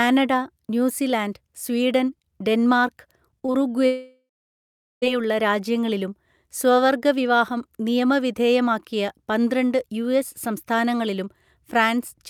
Canada, New Zealand, Sweden, Denmark, Uruguay എന്നിവയുൾപ്പെടെയുള്ള രാജ്യങ്ങളിലും സ്വവർഗ വിവാഹം നിയമവിധേയമാക്കിയ പന്ത്രണ്ട് യുഎസ് സംസ്ഥാനങ്ങളിലും ഫ്രാൻസ്